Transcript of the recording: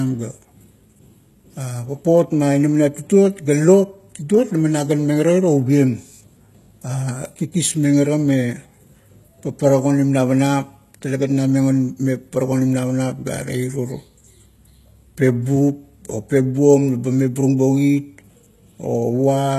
maiam ga papot ma inaminiap tituot ga lop tituot laman nagnmeng ara iro ubiem. kikismeng ara me paparak onim navanap la are iro pebup, o pebuom, ba meburung bo kit, o ua,